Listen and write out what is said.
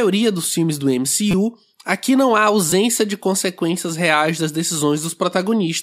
maioria dos filmes do MCU, aqui não há ausência de consequências reais das decisões dos protagonistas,